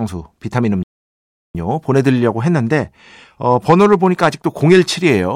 성수 비타민 음료 보내드리려고 했는데 어, 번호를 보니까 아직도 017이에요.